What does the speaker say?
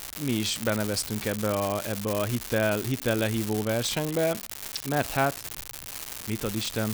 mi is beneveztünk ebbe a, ebbe a hitel, hitel lehívó versenybe, mert hát mit ad Isten,